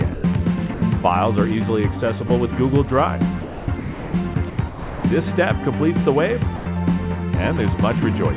again. Files are easily accessible with Google Drive. This step completes the wave, and there's much rejoicing.